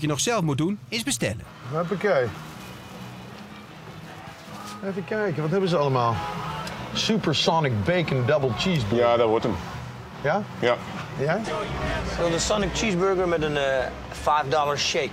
je nog zelf moet doen, is bestellen. Hoppakee. Even kijken, wat hebben ze allemaal? Supersonic Bacon Double Cheeseburger. Ja, dat wordt hem. Ja? Ja. Ja. Ik de Sonic Cheeseburger met een uh, eh, $5 shake.